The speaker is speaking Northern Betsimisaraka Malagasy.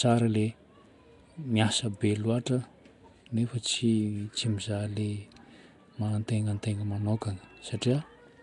tsara ilay hoe miasa be loatra nefa tsy mizaha ilay maha-antegna antegna manokagna satria